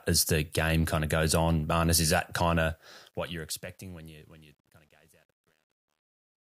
as the game kind of goes on. Marnus, is that kind of what you're expecting when you when you kind of gaze out at the ground at the moment and see